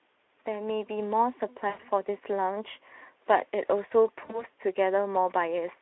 there may be more supply for this launch but IT also pools together more buyers